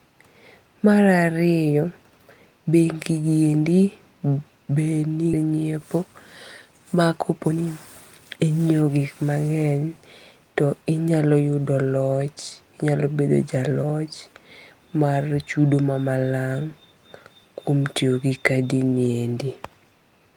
mara riyo bengi' gi endi be nigi nyiepo makoponi inyiewo gik mange'ny to inyalo yudo loch inyalo bedo jaloch mar chudo mamalang' kuom tiyo gi kadi niendi.